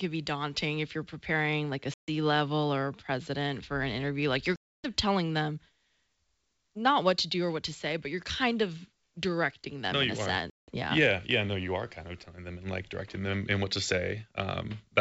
could be daunting if you're preparing like a C level or a president for an interview. Like you're of telling them not what to do or what to say, but you're kind of directing them no, in a are. sense. Yeah. Yeah. Yeah. No, you are kind of telling them and like directing them and what to say. Um,